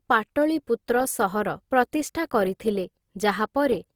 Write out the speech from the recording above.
ପାଟଳିପୁତ୍ର ସହର ପ୍ରତିଷ୍ଠା କରିଥିଲେ ଯାହା ପରେ